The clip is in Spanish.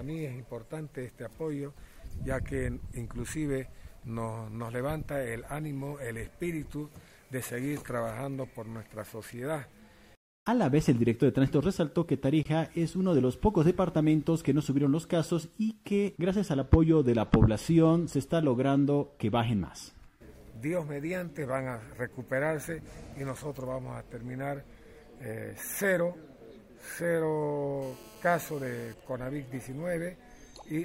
mí es importante este apoyo, ya que inclusive nos, nos levanta el ánimo, el espíritu de seguir trabajando por nuestra sociedad. A la vez, el director de tránsito resaltó que Tarija es uno de los pocos departamentos que no subieron los casos y que, gracias al apoyo de la población, se está logrando que bajen más. Dios mediante, van a recuperarse y nosotros vamos a terminar eh, cero, cero caso de coronavirus 19 y